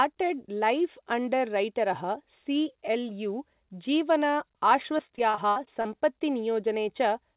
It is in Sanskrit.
चार्टर्ड् लैफ् अण्डर् रैटरः सि.एल्.यू. जीवन आश्वस्त्याः, सम्पत्तिनियोजने च